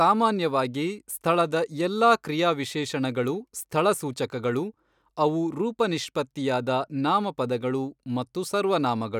ಸಾಮಾನ್ಯವಾಗಿ ಸ್ಥಳದ ಎಲ್ಲಾ ಕ್ರಿಯಾವಿಶೇಷಣಗಳು "ಸ್ಥಳಸೂಚಕಗಳು", ಅವು ರೂಪನಿಷ್ಪತ್ತಿಯಾದ ನಾಮಪದಗಳು ಮತ್ತು ಸರ್ವನಾಮಗಳು.